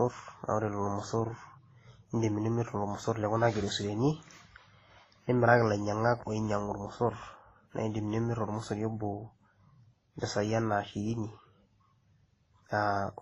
naa ore lelo mosor iindim nimir lelo mosor le kuna keresureni, nimiraki ilainyang'ak oinyang'u irmosor naa iindim nimir ormosori obo mpisai enaa hirini naa